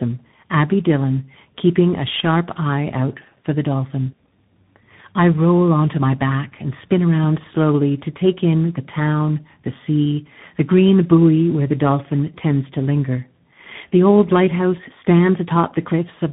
them, Abby Dillon, keeping a sharp eye out for the dolphin. I roll onto my back and spin around slowly to take in the town, the sea, the green buoy where the dolphin tends to linger. The old lighthouse stands atop the cliffs